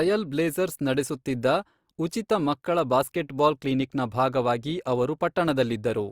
Trial Blazers ನಡೆಸುತ್ತಿದ್ದ ಉಚಿತ ಮಕ್ಕಳ ಬ್ಯಾಸ್ಕೆಟ್ಬಾಲ್ ಕ್ಲಿನಿಕ್ನ ಭಾಗವಾಗಿ ಅವರು ಪಟ್ಟಣದಲ್ಲಿದ್ದರು.